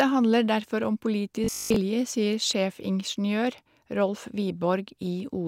handler derfor om politisk vilje, sier sjefingeniør Rolf Wiborg i